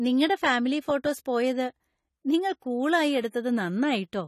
നിങ്ങടെ family photos പോയത് നിങ്ങൾ കൂളായി എടുത്തത് നന്നായി, ട്ടോ.